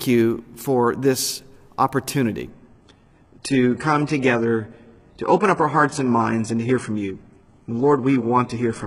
you for this opportunity to come together, to open up our hearts and minds, and to hear from you. And Lord, we want to hear from